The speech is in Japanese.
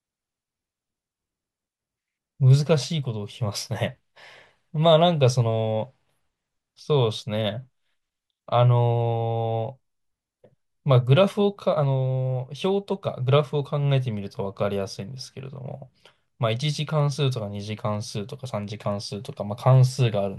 難しいことを聞きますね。まあなんかその、そうですね。あのーまあグラフをか、あのー表とかグラフを考えてみるとわかりやすいんですけれども、まあ1次関数とか2次関数とか3次関数とか、まあ関数がある